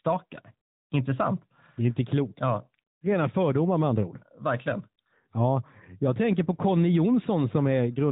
Intressant. Det är inte klokt. Ja. Rena fördomar med andra ord. Verkligen. Ja, jag tänker på Conny Jonsson som är